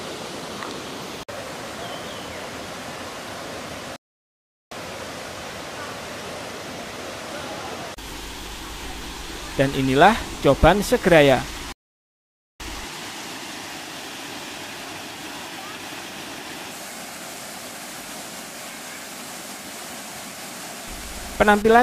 Dan inilah Coban Segeraya. Penampilannya